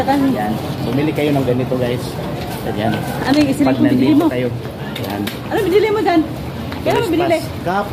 kami. Yan. Ah. Bumili kayo ng ganito guys. Yan. Ano yung isinip mo? Binili mo? Kayo. Yan. Ano binili mo dan? Kailan mo binili? Gahapon.